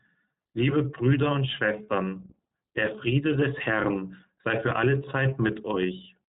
Liebe Brüder und Schwestern, der Friede des Herrn sei für alle Zeit mit euch.